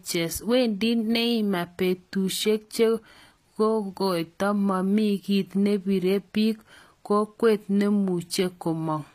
Images"Wendi Neymar betushe chuikotko momi kit nebire bik kwonget nemuch komog